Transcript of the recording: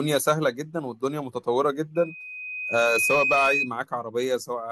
سهله جدا والدنيا متطوره جدا آه سواء بقى عايز معاك عربيه سواء